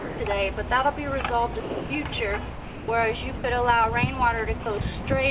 today, but that'll be resolved future, whereas you could allow rainwater to go straight